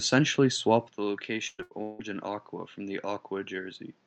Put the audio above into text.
essentially swapped the location of orange and aqua from the aqua jersey.